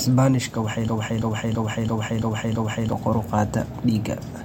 Isbaanishka waxay oo kor u qaada dhiigga.